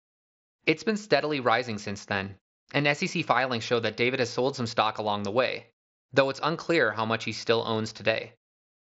It's been steadily rising since then, and SEC filings show that David has sold some stock along the way, though it's unclear how much he still owns today.